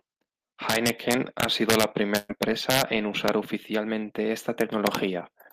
Heineken ha sido la primera empresa en usar oficialmente esta tecnología.